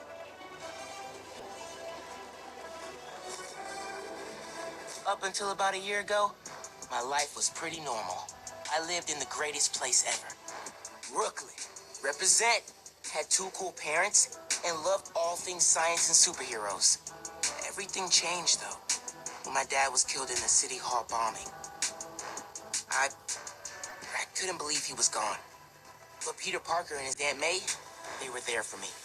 Up until about a year ago, my life was pretty normal. I lived in the greatest place ever. Brooklyn. Represent. Had two cool parents and loved all things science and superheroes. Everything changed, though, when my dad was killed in the City Hall bombing. I... I couldn't believe he was gone. But Peter Parker and his Aunt May, they were there for me.